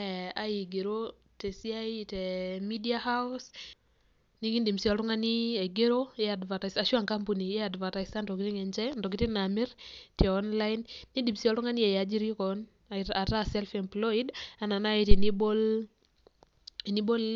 aigero te media house nikidim sii oltungani aigero ashu aa enkampuni advertiser intokitin enye intokitin naamir tio online, kiidim sii oltungani aajiri kewon ataa self employed enaa nai tenibol